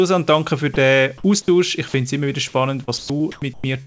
Susan. Danke für den Austausch. Ich finde es immer wieder spannend, was du mit mir